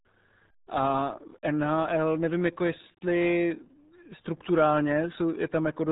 A NHL, nevím, jako jestli strukturálně jsou, je tam jako dost